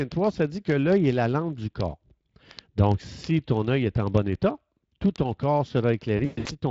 23, ça dit que l'œil est la lampe du corps. Donc, si ton œil est en bon état, tout ton corps sera éclairé, mais si ton